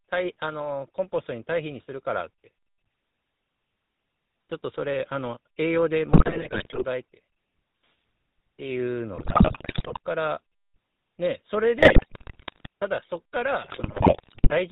堆あの、コンポストに堆肥にするからって、ちょっとそれ、あの、栄養でもったいないからちょうだいって、っていうのが、そっから、ね、それで、ただそっから、その、大